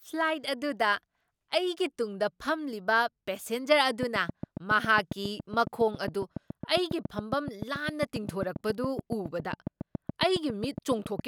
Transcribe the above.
flight ꯑꯗꯨꯗ ꯑꯩꯒꯤ ꯇꯨꯡꯗ ꯐꯝꯂꯤꯕ ꯄꯦꯁꯦꯟꯖꯔ ꯑꯗꯨꯅ ꯃꯍꯥꯛꯀꯤ ꯃꯈꯣꯡ ꯑꯗꯨ ꯑꯩꯒꯤ ꯐꯝꯐꯝ ꯂꯥꯟꯅ ꯇꯤꯡꯊꯣꯔꯛꯄꯗꯨ ꯎꯕꯗ ꯑꯩꯒꯤ ꯃꯤꯠ ꯆꯣꯡꯊꯣꯛꯀꯦ